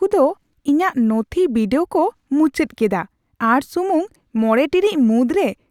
ᱫᱚ ᱤᱧᱟᱹᱜ ᱱᱚᱛᱷᱤ ᱵᱤᱰᱟᱹᱣ ᱠᱚ ᱢᱩᱪᱟᱹᱫ ᱠᱮᱫᱟ ᱟᱨ ᱥᱩᱢᱩᱝ ᱕ ᱴᱤᱲᱤᱡ ᱢᱩᱫᱨᱮ